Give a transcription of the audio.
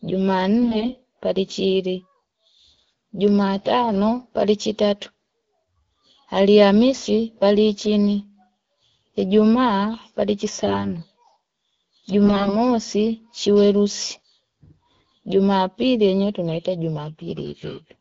jumanne palichiili, juma tano palichitatu, alhamisi paliichini, ijumaa palichi saanu, jumamosi chiwelusi, jumapili wenyewe tunaita jumapili ivo ivo